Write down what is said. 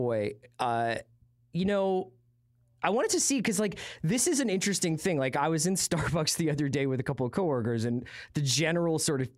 Uh, you know, I wanted to see because like this is an interesting thing. Like I was in Starbucks the other day with a couple of coworkers, and the general sort of